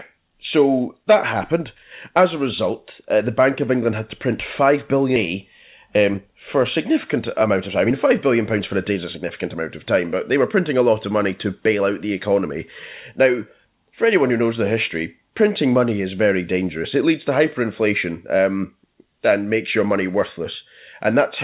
So that happened. As a result, uh, the Bank of England had to print five billion day. Um, for a significant amount of time. I mean, five billion pounds for a day is a significant amount of time, but they were printing a lot of money to bail out the economy. Now, for anyone who knows the history, printing money is very dangerous. It leads to hyperinflation. Um, and makes your money worthless. And that's